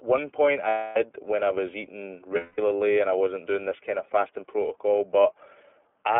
one point I did when I was eating regularly and I wasn't doing this kind of fasting protocol, but